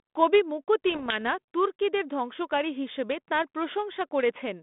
কবি মুকু তিম্মানা তুর্কিদের ধ্বংসকারী হিসেবে তাঁর প্রশংসা করেছেন।